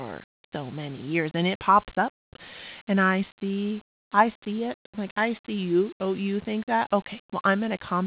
so many years. And it pops up and I see I see it. I'm like, I see you. Oh, you think that? Okay. Well, I'm going to combat